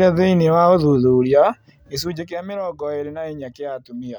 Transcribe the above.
thĩinĩ wa ũthuthuria, gĩcunjĩ kĩa mĩrongo ĩĩrĩ na inya kĩa atumia